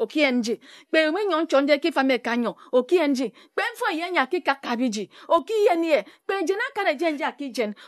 o ki ye nji kpe eyami nnyo nchot nji e ki fam ye ka nnyo o ki yen nji kpo nfo eye anyi a kak ka biji o ki yen ye kpe ejen aket eje nji a ki jen